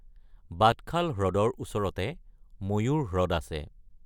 বাদখাল হ্ৰদৰ ওচৰতে ময়ূৰ হ্ৰদ আছে।